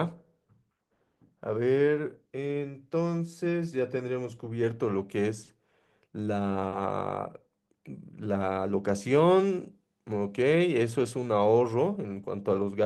A ver, entonces ya tendríamos cubierto lo que es la, la locación. Ok, eso es un ahorro en cuanto a los